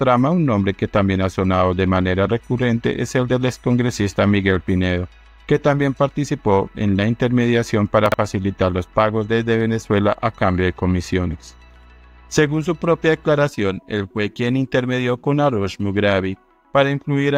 trama, un nombre que también ha sonado de manera recurrente es el del excongresista Miguel Pinedo, que también participó en la intermediación para facilitar los pagos desde Venezuela a cambio de comisiones. Según su propia declaración, él fue quien intermedió con Arosh Mugravi para incluir